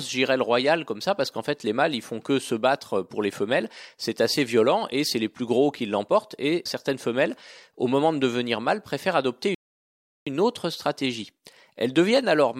girelle royale comme ça, parce qu'en fait les mâles ils font que se battre euh, pour les femelles, c'est assez violent et c'est les plus gros qui l'emportent, et certaines femelles, au moment de devenir mâle préfèrent adopter une autre stratégie. Elles deviennent alors